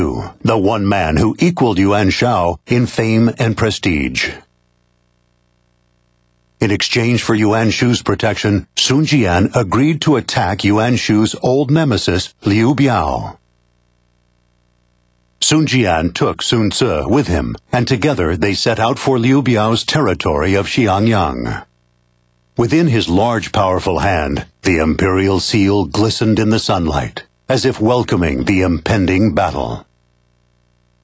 Shu, the one man who equaled Yuan Shao in fame and prestige. In exchange for Yuan Shu's protection, Sun Jian agreed to attack Yuan Shu's old nemesis, Liu Biao. Sun Jian took Sun Ce with him, and together they set out for Liu Biao's territory of Xiangyang. Within his large powerful hand, the imperial seal glistened in the sunlight as if welcoming the impending battle.